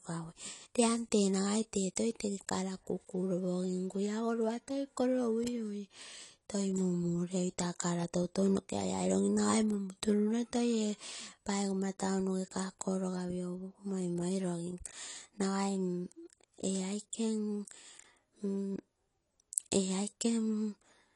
lee an tee tegee toi car kukuropogim piguu rua toi koroo uiui toi mmumuleu car toitou noke aiai logim nagai mumuturuno toi ee paigoma taunuge cargo upugu moimoi logim nagai ee aike mmm